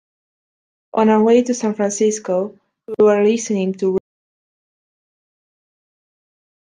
On our way to San Francisco, we were listening to